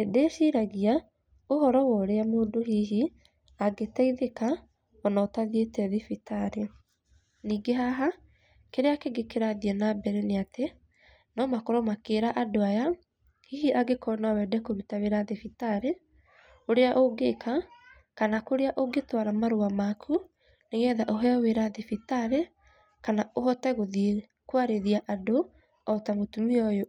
ndĩciragia ũhoro wa ũrĩa mũndũ hihi, angĩteithĩka, ona ũtathiĩte thibitarĩ. Ningĩ haha, kĩrĩa kĩngĩ kĩrathiĩ na mbere nĩ atĩ, no makorwo makĩra andũ aya, hihi angĩkorwo no wende kũruta wĩra thibitarĩ, ũrĩa ũngĩka, kana kũrĩa ũngĩtwara marũa maku, nĩgetha ũheo wĩra thibitarĩ, kana ũhote gũthiĩ kwarĩria andũ, o ta mũtumia ũyũ